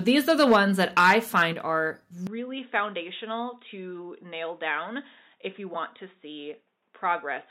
these are the ones that I find are really foundational to nail down if you want to see progress